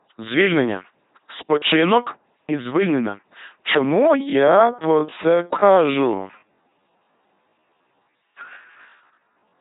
звільнення. Спочинок і звільнення. Чому я про це кажу?